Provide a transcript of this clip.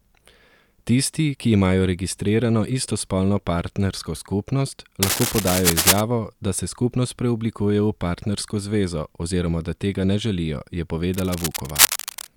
Tisti, ki imajo registrirano istospolno partnersko skupnost, lahko podajo izjavo, da se skupnost preoblikuje v partnersko zvezo, oziroma da tega ne želijo, je povedala Vukova.